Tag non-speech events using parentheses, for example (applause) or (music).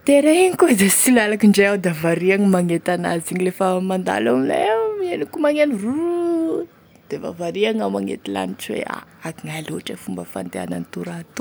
igny koa da sy lalako ndre iaho da variagny mangety an'azy igny lefa mandalo aminay eo henoko magneno roo (noise) defa variagny iaho magnety lanitry hoe akognaia loatry e fomba fandehanan'itoa raha